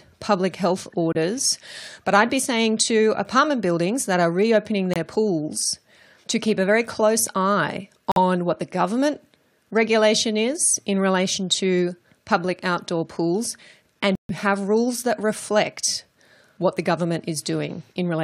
public health orders. But I'd be saying to apartment buildings that are reopening their pools to keep a very close eye on what the government regulation is in relation to public outdoor pools and have rules that reflect what the government is doing in